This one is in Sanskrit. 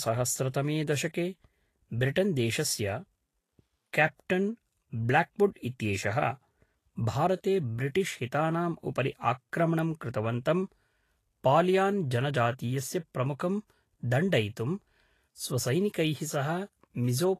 दशके ब्रिटन्देशस्य क्याप्टेन् ब्ल्याक्वुड् इत्येषः, भारते ब्रिटिश्हितानाम् उपरि आक्रमणं कृतवन्तं पालियान् जनजातीयस्य प्रमुखं दण्डयितुं, स्वसैनिकैः सह